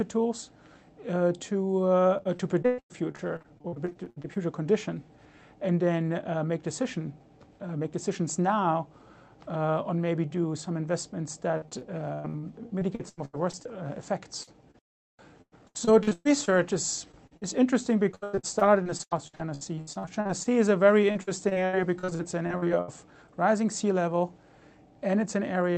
tools uh, to, uh, uh to predict the future or the, the future condition and then uh, make, decision, uh, make decisions now uh, on maybe do some investments that um, mitigate some of the worst effects. So this research is, is interesting because it started in the South China Sea. South China Sea is a very interesting area because it's an area of rising sea level and it's an area